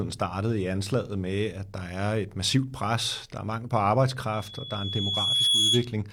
startede i anslaget med, at der er et massivt pres, der er mangel på arbejdskraft, og der er en demografisk udvikling,